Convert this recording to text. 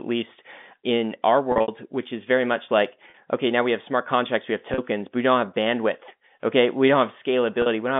at least in our world, which is very much like, okay, now we have smart contracts, we have tokens, but we don't have bandwidth. Okay. We don't have scalability. We don't have